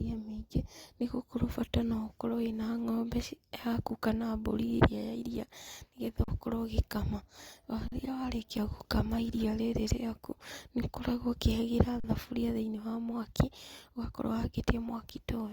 mĩingĩ, nĩ gũkorwo bata no ũkorwo wĩna ng'ombe yaku kana mbũri ĩrĩa ya iriia, nĩgetha ũkorwo ũgĩkama, o rĩrĩa warĩkia gũkama iriia rĩri rĩaku, nĩũkoragwo ũkĩhagĩra thaburia thĩiniĩ wa mwaki, ũgakorwo wakĩtie mwaki ta ũyũ,